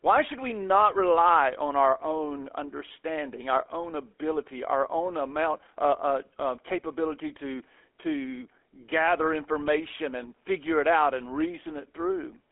Why should we not rely on our own understanding, our own ability, our own amount, uh, uh, uh, capability to, to gather information and figure it out and reason it through?